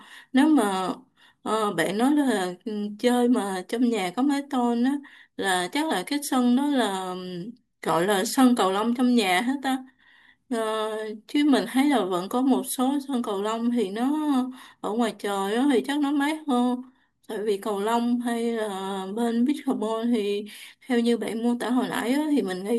nếu mà ờ, bạn nói là ừ, chơi mà trong nhà có mái tôn á là chắc là cái sân đó là gọi là sân cầu lông trong nhà hết á Ờ, chứ mình thấy là vẫn có một số sân cầu lông thì nó ở ngoài trời á thì chắc nó mát hơn tại vì cầu lông hay là bên pickleball thì theo như bạn mô tả hồi nãy á, thì mình nghĩ